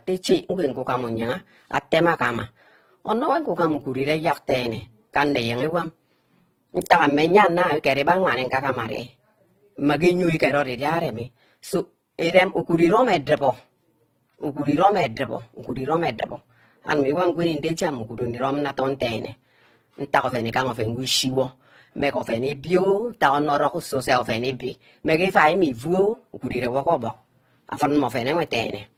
atteh shea ngee ngu gama oyiha, atteh mmeh agm ah, onor ushi ugam uguru gyerk denne ke anor enye enwam, ntagha mme eyenna gee enick awani ngee abbeh gamah arear, mmeh ge eyoi igam ori-raha remi so irem uguru irome edubor, uguru inme edubor, uguru irome edubor, anip nge nde je uguru irome nne adorn denne ntag ouen igaha ouen wor ishi-wor meh gee ouen ibi wor ntack anor usu je ouen ibi, mege iuai ifu oh uguru ire wor gee orbuck auen mmeh ouen ewe denn.